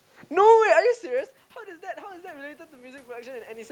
no wait are you serious how does that how is that related to music production in any sense